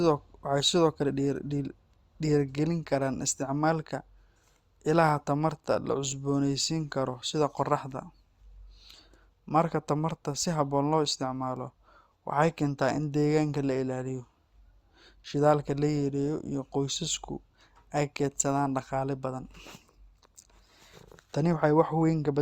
waxay sidoo kale dhiirrigelin karaan isticmaalka ilaha tamarta la cusboonaysiin karo sida qoraxda. Marka tamarta si habboon loo isticmaalo, waxay keentaa in deegaanka la ilaaliyo, shidaalka la yareeyo, iyo qoysasku ay kaydsadaan dhaqaale badan. Tani waxay wax weyn ka